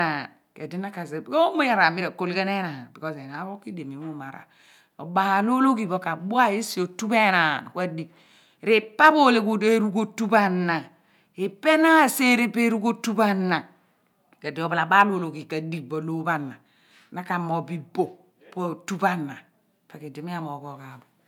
enan bi ken self uomo pho iraar pho mi ba ko ighan enaan. Enaan pho ku odiemom omo pho araa obaialologhi pho ku adua esi enaan, rok pho enaan ku adigh ri pa pho ikoghi erugh otu pho ana, ipe pho na aseere bu erugh otu pho ana ku di iphala baal ologhi ka me diga bo loor pho ama na ka moogh bo iboh po otu pho am ipe kue di mi amoogh onhaaph.